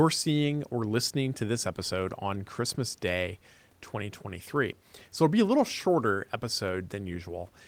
seeing or listening to this episode on Christmas Day. 2023. So it'll be a little shorter episode than usual.